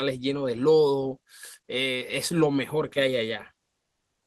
sales lleno de lodo. eh, es lo mejor que hay allá.